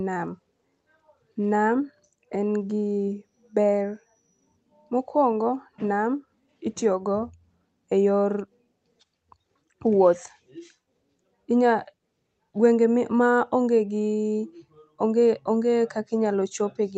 nam, nam en gi ber. Mokwongo nam itiyo go e yor wuoth. Inya gwenge mi ma onge gi onge onge kaki nyalo chope gi